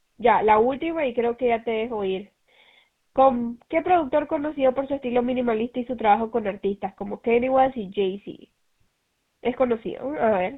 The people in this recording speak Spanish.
ya, la última y creo que ya te dejo ir. ¿Con qué productor conocido por su estilo minimalista y su trabajo con artistas como Kanye West y Jay-Z? Es conocido. A ver.